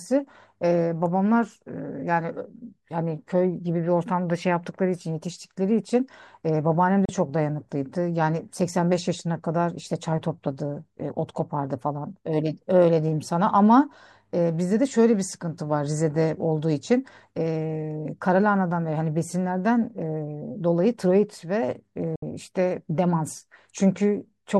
tersi e, babamlar e, yani yani köy gibi bir ortamda şey yaptıkları için yetiştikleri için e, babaannem de çok dayanıklıydı. Yani 85 yaşına kadar işte çay topladı, e, ot kopardı falan. Öyle öyle diyeyim sana ama e, bizde de şöyle bir sıkıntı var Rize'de olduğu için. E, karalahana'dan ve hani besinlerden e, dolayı tiroid ve e, işte demans. Çünkü